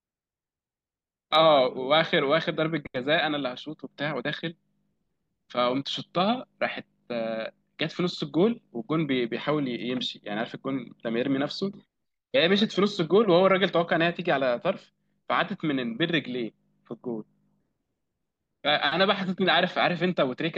اه واخر واخر ضربة جزاء انا اللي هشوط وبتاع وداخل فقمت شطها راحت آه، جت في نص الجول والجون بي- بيحاول ي- يمشي يعني عارف الجون لما يرمي نفسه هي مشيت في نص الجول وهو الراجل توقع انها تيجي على طرف فعدت من بين رجليه في الجول فانا بقى حسيت إني عارف عارف انت ابو تريكه